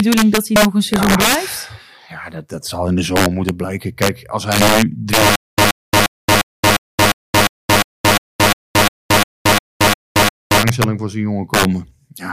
bedoeling dat hij nog een seizoen blijft? Ja, dat, dat zal in de zomer moeten blijken. Kijk, als hij nu drie maanden belangstelling voor zijn jongen komen. Ja,